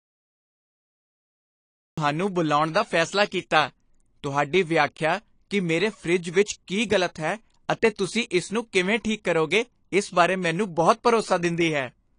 ਤੁਹਾਨੂੰ ਬੁਲਾਉਣ ਦਾ ਫੈਸਲਾ ਕੀਤਾ ਤੁਹਾਡੀ ਵਿਆਖਿਆ ਕਿ ਮੇਰੇ ਫਰਿੱਜ ਵਿੱਚ ਕੀ ਗ਼ਲਤ ਹੈ ਅਤੇ ਤੁਸੀਂ ਇਸਨੂੰ ਕਿਵੇਂ ਠੀਕ ਕਰੋਗੇ ਇਸ ਬਾਰੇ ਮੈਨੂੰ ਬਹੁਤ ਭਰੋਸਾ ਦਿੰਦੀ ਹੈ